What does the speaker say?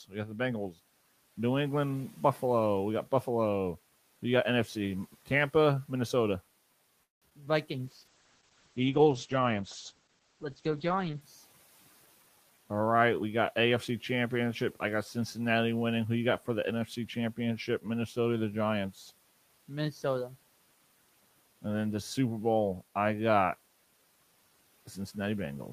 We got the Bengals. New England, Buffalo. We got Buffalo. You got NFC Tampa, Minnesota. Vikings. Eagles, Giants. Let's go, Giants. All right, we got AFC Championship. I got Cincinnati winning. Who you got for the NFC Championship? Minnesota, the Giants. Minnesota. And then the Super Bowl, I got Cincinnati Bengals.